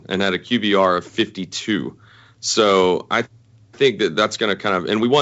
and had a QBR of 52. So I think that that's going to kind of and we won